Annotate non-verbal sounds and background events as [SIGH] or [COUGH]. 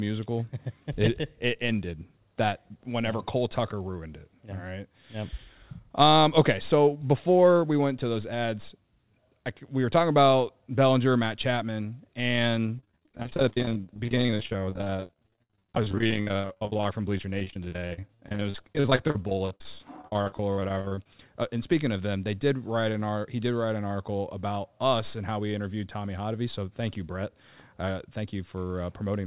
Musical, [LAUGHS] it, it ended. That whenever Cole Tucker ruined it. Yeah. All right. Yep. Um, okay, so before we went to those ads, I, we were talking about Bellinger, Matt Chapman, and I said at the end, beginning of the show that I was reading a, a blog from Bleacher Nation today, and it was it was like their bullets article or whatever. Uh, and speaking of them, they did write an art. He did write an article about us and how we interviewed Tommy Hottovy. So thank you, Brett. Uh, thank you for uh, promoting